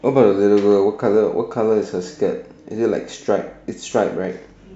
what about the little girl what colour what colour is her skirt is it like stripe is stripe right